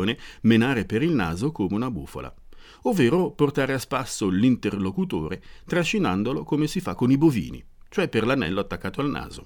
menare per il naso come una bufala, ovvero portare a spasso l'interlocutore trascinandolo come si fa con i bovini, cioè per l'anello attaccato al naso.